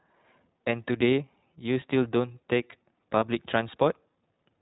and today you still don't take public transport